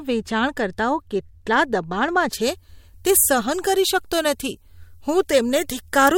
વેચાણકર્તાઓ કેટલા દબાણમાં છે, તે સહન કરી શકતો નથી. હું તેમને ધિક્કારું